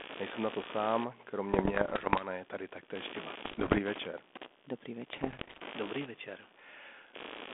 Nejsem na to sám, kromě mě Romana je tady taktéž Iva. Dobrý večer. Dobrý večer. Dobrý večer.